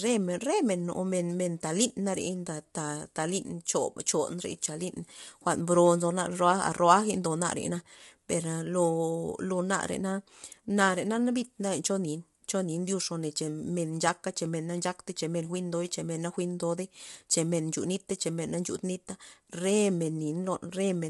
re- remen men talin re nda- nda lin chore lyn jwa'n bro nzona a roajey ndona per lo- lo na re na nare na mbit cho ni chonin dyux gone cho men men nchaka men na nchaktey men jwi'n ndo na cha men na njwi'n ndoy chamen nchu nita cha men na nchud nita re men nin lon re men